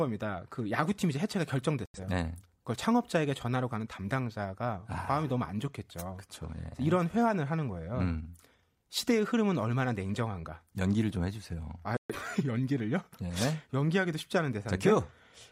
겁니다. 그 야구팀 이제 해체가 결정됐어요. 네. 그걸 창업자에게 전화로 가는 담당자가 아. 마음이 너무 안 좋겠죠. 그쵸, 예. 이런 회환을 하는 거예요. 음. 시대의 흐름은 얼마나 냉정한가. 연기를 좀 해주세요. 아 연기를요? 네. 연기하기도 쉽지 않은 대사인데. 자, 큐.